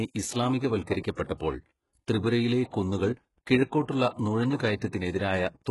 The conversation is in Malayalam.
ഇസ്ലാമികവൽക്കരിക്കപ്പെട്ടപ്പോൾ, ത്രിപുരയിലെ കുന്നുകൾ കിഴക്കോട്ടുള്ള നുഴഞ്ഞുകയറ്റത്തിനെതിരായ